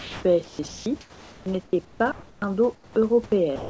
occupait ces sites n’était pas indo-européenne.